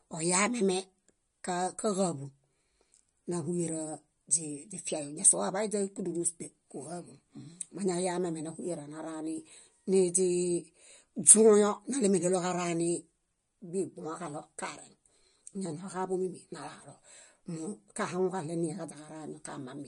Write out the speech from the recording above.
oyameme káġaaḃun náhuyera źii- źifiayo. Ñásoo waḃayuźa íkudulus de kúġaḃun. Mañayameme náhuyera naraniźiiźũyõ nálemeɭeloġara nibibuõġaɭo kareŋ. Iñainioġaḃu mími nalalo. Móo kahaŋuġaɭenie kaźaġarañokamami.